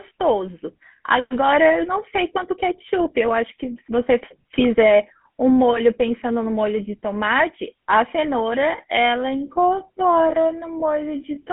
gostoso. Agora eu não sei quanto ketchup. Eu acho que se você fizer o molho, pensando no molho de tomate, a cenoura ela incorpora no molho de